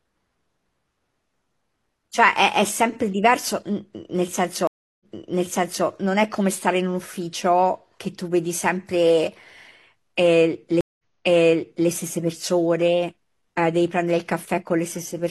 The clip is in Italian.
Cioè, è, è sempre diverso, n- nel senso, non è come stare in un ufficio che tu vedi sempre eh, le stesse persone, eh, devi prendere il caffè con le stesse